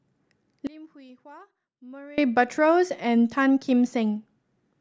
Lim Hwee Hua Murray Buttrose and Tan Kim Seng